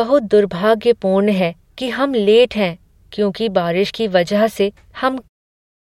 बहुत दुर्भाग्यपूर्ण है कि हम लेट हैं क्योंकि बारिश की वजह से हम काम पर